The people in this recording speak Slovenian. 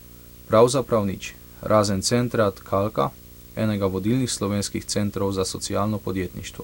Pravzaprav nič, razen centra Tkalka, enega vodilnih slovenskih centrov za socialno podjetništvo.